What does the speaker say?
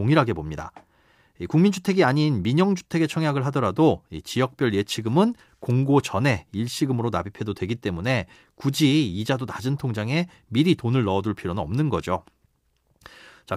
동일하게 봅니다. 국민주택이 아닌 민영주택에 청약을 하더라도 지역별 예치금은 공고 전에 일시금으로 납입해도 되기 때문에 굳이 이자도 낮은 통장에 미리 돈을 넣어둘 필요는 없는 거죠. 자,